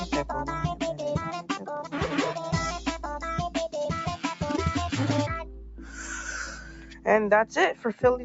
And that's it for Philly